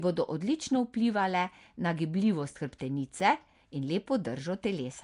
bodo odlično vplivale na gibljivost hrbtenice in lepo držo telesa.